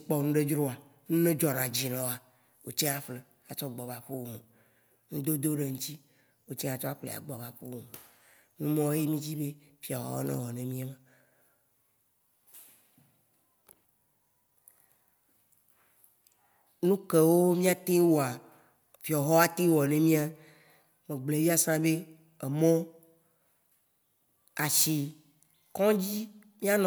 kpɔ ŋɖe dzroa, ne ŋɖe dzɔna dzi nɔa, o tsã ya ƒle a tsɔ gbɔ va aƒe me. Ŋdodo ɖe eŋtsi o tsã a tsɔ a ƒle a gbɔ va kuɖoŋ. Nu mao ye mí dzi be fiɔhɔ no wɔ na mí ema. Nu ke wo mía te wɔa, fiɔhɔ wa ten wɔ na mía me gble fia sã be emɔ, ashi, kɔ̃dzi, mía nɔ